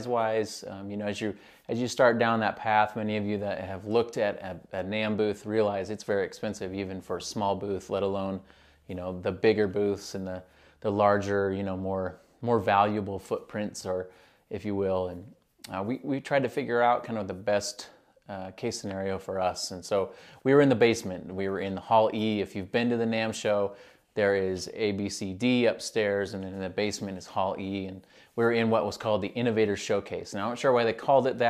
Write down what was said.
wise. Um, you know as you as you start down that path, many of you that have looked at a, a NAMM booth realize it's very expensive, even for a small booth, let alone, you know, the bigger booths and the, the larger, you know, more, more valuable footprints or if you will. And uh, we, we tried to figure out kind of the best uh, case scenario for us. And so we were in the basement. We were in Hall E. If you've been to the NAMM show, there is ABCD upstairs, and in the basement is Hall E. And we were in what was called the Innovator Showcase. Now, I'm not sure why they called it